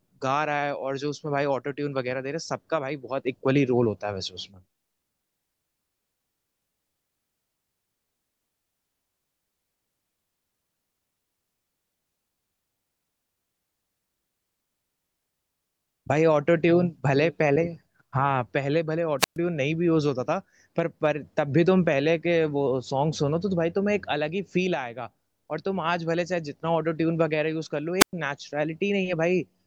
गा रहा है और जो उसमें भाई ऑटो ट्यून वगैरह दे रहे हैं सबका भाई बहुत इक्वली रोल होता है वैसे उसमें भाई ऑटो ट्यून भले पहले हाँ पहले भले ऑटो ट्यून नहीं भी यूज होता था पर पर तब भी तुम पहले के वो सॉन्ग सुनो तो, भाई तुम्हें एक अलग ही फील आएगा और तुम आज भले चाहे जितना ऑटो ट्यून वगैरह यूज कर लो नेचुरलिटी नहीं है भाई